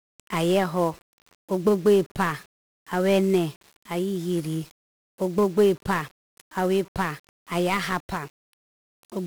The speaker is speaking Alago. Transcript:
ayeho, ogbogbo epa awene ayihiri, ogbogbo epa awene ayahapa,